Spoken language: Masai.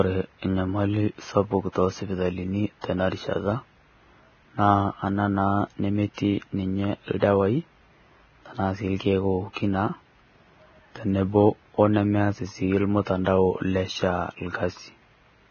Kore nyamali sapuk too sipitalini tena rishata naa ana naa nimeeti ninye ildawai tana sii ilkeek ooki naa . Teneboo ono mees sii mutandao le SHA lkasi.